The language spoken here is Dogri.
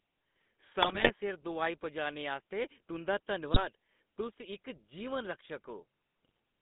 समें सिर दोआई पजाने आस्तै तुंʼदा धन्नवाद। तुस इक जीवन रक्षक ओ।